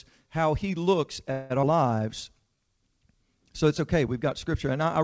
how he looks at our lives. So it's okay, we've got scripture. And I, I